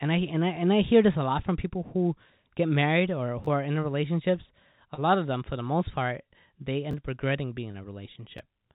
And I and I and I hear this a lot from people who get married or who are in relationships. A lot of them, for the most part, they end up regretting being in a relationship.